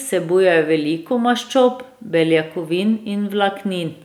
vsebujejo veliko maščob, beljakovin in vlaknin.